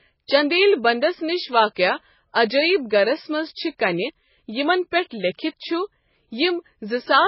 چندیل بنٛدس نش واقع عجٲیب گرس منٛز چھ کنہ یمن پٮ۪ٹھ لیٚکھتھ چھ یم زٕ ساس